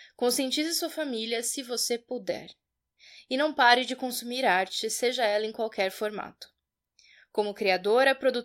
Conscientize sua família se você puder. E não pare de consumir arte, seja ela em qualquer formato. Como criadora, produtora